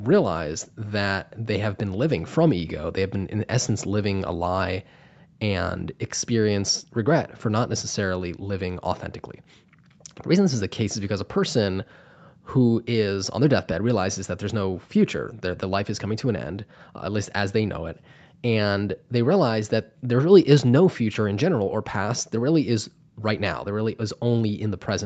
realize that they have been living from ego. They have been in essence living a lie and experience regret for not necessarily living authentically. The reason this is the case is because a person who is on their deathbed realizes that there's no future, their, their life is coming to an end, uh, at least as they know it, and they realize that there really is no future in general or past. There really is right now. There really is only in the present